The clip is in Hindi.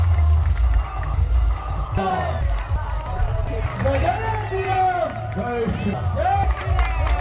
Yes,